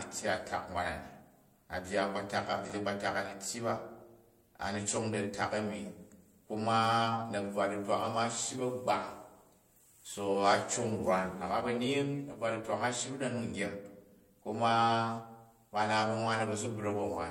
tyyi a tak nwan na ni a byyi akpatak, a̱byyi a̱kpatak a ni tyyi ba, a̱ ni cong di a̱tak ami. Kuma na̱bhwa ditwang a, ma, a̱ shyi ba̱gbang so a cong u rwan. Amma ba̱nyging na̱bvwan-ditwang a a̱ bu u̱ na̱nu-gyeng, kuma ba naat ba̱ nwan, a̱ bvo bi brak ba̱ nwan,